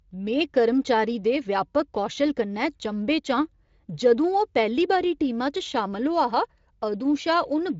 में कर्मचारी दे व्यापक कौशल कन्नै चंभे च आं जदूं ओह् पैह्ली बारी टीमा च शामल होआ हा अदूं शा उन